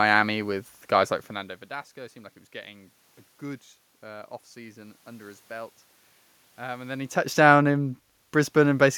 Miami with guys like Fernando Verdasco. Seemed like he was getting a good uh, off season under his belt. Um, and then he touched down in Brisbane and basically